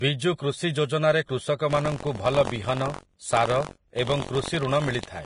ବିଜୁ କୃଷି ଯୋଜନାରେ କୃଷକ ମାନଙ୍କୁ ଭଲ ବିହନ, ସାର ଏବଂ କୃଷିଋଣ ମିଳିଥାଏ